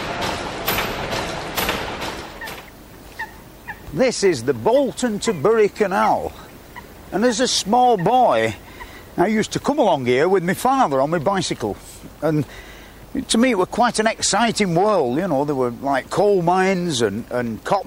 This is the Bolton to Bury Canal. And as a small boy, I used to come along here with my father on my bicycle. And to me, it was quite an exciting world. You know, there were like coal mines and, and cotton